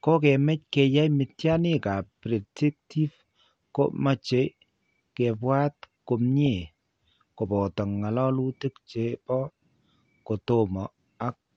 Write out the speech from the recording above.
Ko kemech ke yaay mityaniikap predictive ko mache kebwat komnye, koboto ng'alalutik che po kotomo ak